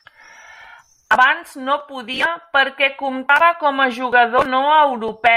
Abans no podia perquè comptava com a jugador no europeu.